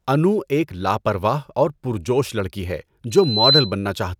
انو ایک لاپرواہ اور پرجوش لڑکی ہے جو ماڈل بننا چاہتی